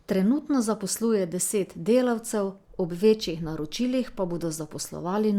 Trenutno zaposluje deset delavcev, ob večjih naročilih pa bodo zaposlovali